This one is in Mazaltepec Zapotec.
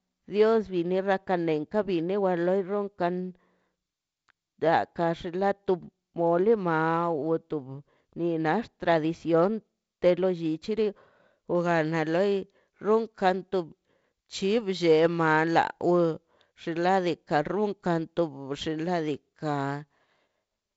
dios rraka nekan bine wa loi ronkan dakax loto moli maw otob binax tradición te lo llichiri ogana loi ronkan tob lle mala xinlandika runkan tob xinladika